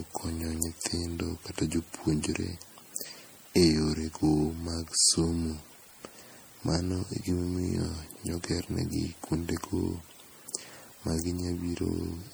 konyo nyithindo kata jopuonjre. Ema omiyo ne oger negi kuonde ma ginyalo biro